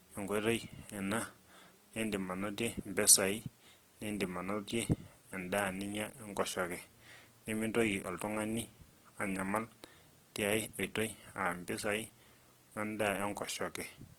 enkoitoi ena nindim anotie impisai nindim anotie endaa ninyia enkoshoke nemintoki oltung'ani anyamal tiae oitoi ampisai wendaa enkoshoke.